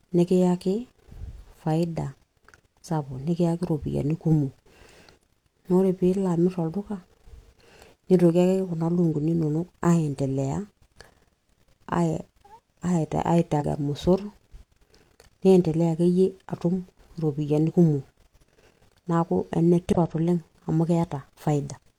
nikiyaki faida sapuk nikiyaki iropiyiani kumok neeku ore piilo amirr olduka nitoki ake kuna lukunguni inonok ae endelea aitaga irmosorr niendelea akeyie atum iropiyiani kumok neeku enetipat oleng amu keeta faida.